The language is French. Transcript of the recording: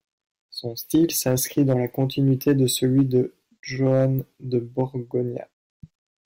Son style s'inscrit dans la continuité de celui de Joan de Borgonya.